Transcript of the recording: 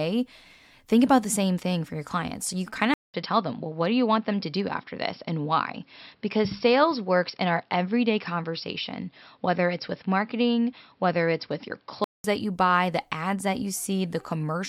way Think about the same thing for your clients. So you kind of have to tell them, well, what do you want them to do after this and why? Because sales works in our everyday conversation, whether it's with marketing, whether it's with your clothes that you buy, the ads that you see, the commercials